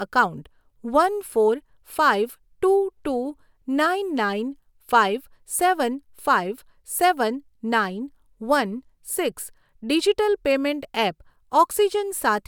account one four five two two nine nine five seven five seven nine one six digital payment app Oxygen સાથે